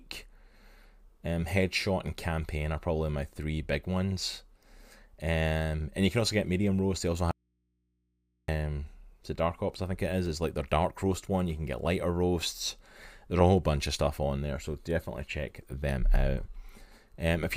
um, Headshot, and Campaign are probably my three big ones. Um, and you can also get medium roast. They also have Um, is it dark ops? I think it is. It's like their dark roast one. You can get lighter roasts. There's a whole bunch of stuff on there, so definitely check them out. Um, if